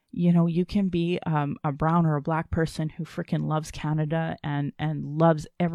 You know, you can be um, a brown or a black person who freaking loves Canada and, and loves